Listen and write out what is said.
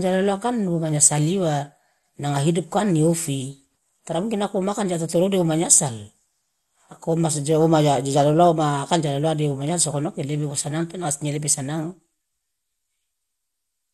ja loloa kan womanyasali uwa nanga hidup kan iofi tara mungkin nako woma akana ja totorou de womanyasal nako woma jaloloa woma akana ja loloa de woma nyasal sokonoke lebe wo sanang artinya lebe sanang